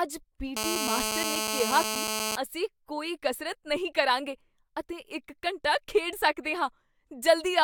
ਅੱਜ PT. Master ਨੇ ਕਿਹਾ ਕੀ ਅਸੀਂ ਕੋਈ ਕਸਰਤ ਨਹੀਂ ਕਰਾਂਗੇ ਅਤੇ ਇੱਕ ਘੰਟਾ ਖੇਡ ਸਕਦੇ ਹਾਂ! ਜਲਦੀ